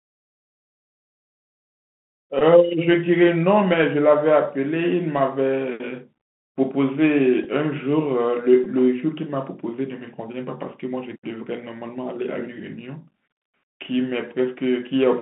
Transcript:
Euh, je dirais non, mais je l'avais appelé, il m'avait proposé un jour, euh, le, le jour qu'il m'a proposé ne me convient pas parce que moi, je devrais normalement aller à une réunion qui m'est presque, qui est